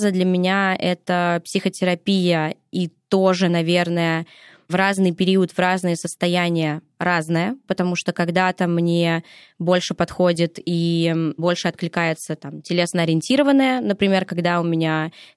для меня — это психотерапия и тоже, наверное, в разный период, в разные состояния разное, потому что когда-то мне больше подходит и больше откликается там телесно-ориентированное, например, когда у меня